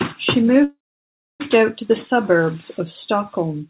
she moved out to the suburbs of Stockholm.